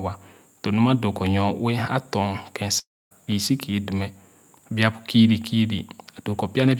wa lo mu ma doo kɔ nyo ue a tɔn ken kü si kü demɛ bia bu keen keen a doo kɔ pya nee a